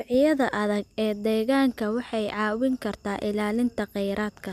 Sharciyada adag ee deegaanka waxay caawin kartaa ilaalinta khayraadka.